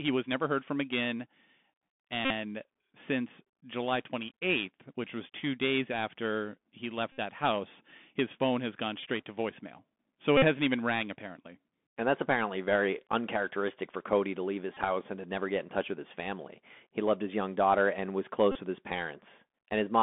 he was never heard from again and since July 28th, which was two days after he left that house, his phone has gone straight to voicemail. So hasn't even rang, apparently. And that's apparently very uncharacteristic for Cody to leave his house and to never get in touch with his family. He loved his young daughter and was close with his parents. And his mom